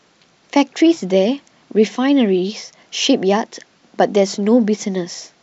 factories there refineries shipyards but there's no business